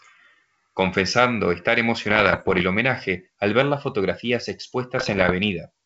Confesando estar emocionada por el homenaje, al ver las fotografías expuestas en la avenida.